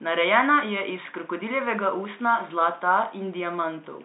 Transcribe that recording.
Narejena je iz krokodiljega usnja, zlata in diamantov.